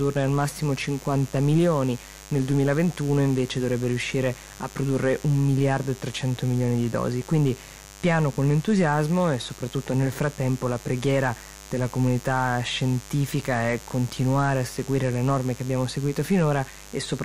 produrre al massimo 50 milioni, nel 2021 invece dovrebbe riuscire a produrre 1 miliardo e 300 milioni di dosi. Quindi piano con l'entusiasmo e soprattutto nel frattempo la preghiera della comunità scientifica è continuare a seguire le norme che abbiamo seguito finora e